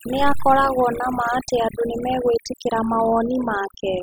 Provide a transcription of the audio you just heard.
Nĩ akoragwo na ma atĩ andũ nĩ megwĩtĩkĩra mawoni make.